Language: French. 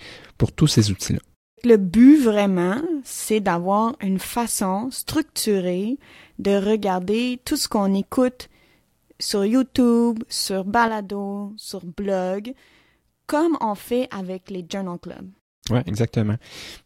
pour tous ces outils-là. Le but vraiment, c'est d'avoir une façon structurée de regarder tout ce qu'on écoute sur YouTube, sur Balado, sur blog, comme on fait avec les Journal Club. Oui, exactement.